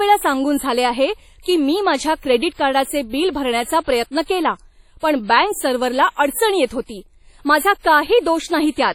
वेळा सांगून झाले आहे की मी माझ्या क्रेडिट कार्डाचे बिल भरण्याचा प्रयत्न केला पण बँक सर्व्हरला अडचण येत होती. माझा काही दोष नाही त्यात!